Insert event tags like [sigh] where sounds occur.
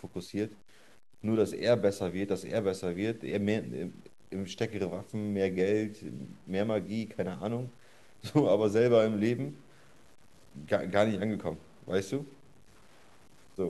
fokussiert. Nur, dass er besser wird, dass er besser wird, er mehr, im, im stärkere Waffen, mehr Geld, mehr Magie, keine Ahnung. [laughs] So, aber selber im Leben gar, gar nicht angekommen, weißt du? So,